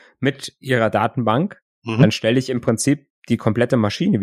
mit ihrer Datenbank, mhm. dann stelle ich im Prinzip die komplette Maschine